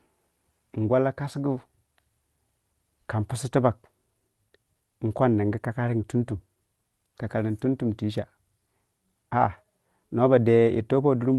ngwaka kasgu kan pusu tibbeg nko nningu kokarringi mtum kakarringi tum- tum tiche a'a nobade yirtopo durmo